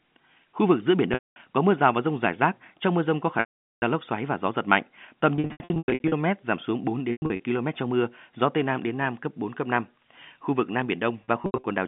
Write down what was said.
Khu vực giữa Biển Đông có mưa rào và rông rải rác, trong mưa rông có khả ra lốc xoáy và gió giật mạnh. Tầm nhìn xa trên 10 km giảm xuống 4 đến 10 km trong mưa, gió Tây Nam đến Nam cấp 4, cấp 5. Khu vực Nam Biển Đông và khu vực quần đảo